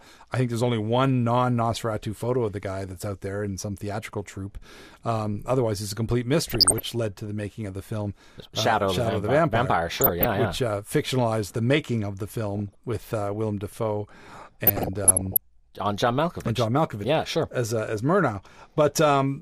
I think there's only one non Nosferatu photo of the guy that's out there in some theatrical troupe. Um, otherwise, it's a complete mystery, which led to the making of the film uh, Shadow, of, the, of the Vampire. Vampire. Sure, yeah, yeah. Which uh, fictionalized the making of the film with Willem Dafoe and um, on John Malkovich. On John Malkovich. Yeah, sure. As uh, as Murnau, but um,